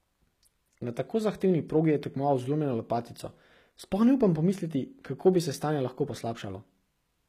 Na tako zahtevni progi je tekmoval z zlomljeno lopatico, sploh ne upam pomisliti, kako bi se stanje lahko poslabšalo.